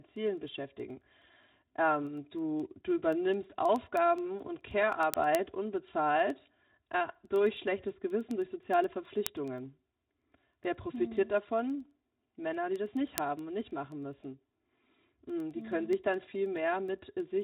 Zielen beschäftigen. Ähm, du, du übernimmst Aufgaben und Care-Arbeit unbezahlt äh, durch schlechtes Gewissen, durch soziale Verpflichtungen. Wer profitiert mhm. davon? Männer, die das nicht haben und nicht machen müssen. Mm, die mhm. können sich dann viel mehr mit sich